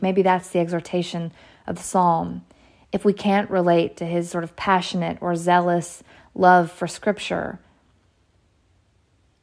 Maybe that's the exhortation of the psalm. If we can't relate to his sort of passionate or zealous love for scripture,